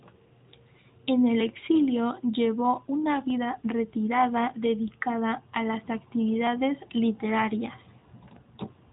En el exilio llevó una vida retirada dedicada a las actividades literarias.